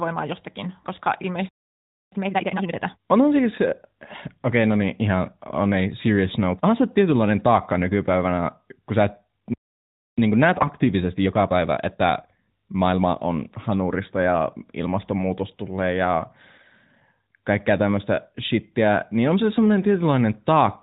työvoimaa jostakin, koska ilmeisesti me ei sitä itse enää synnytetä. Onhan siis, okei, okay, no niin, ihan on a serious note. Onhan se tietynlainen taakka nykypäivänä, kun sä niin kun näet aktiivisesti joka päivä, että maailma on hanurista ja ilmastonmuutos tulee ja kaikkea tämmöistä shittiä, niin on se semmoinen tietynlainen taakka,